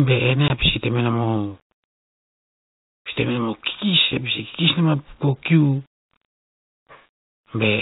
be en yiah, e pasi te menom o- pasi te menom o kikis. E pasi kikis nom a pok kiu. Be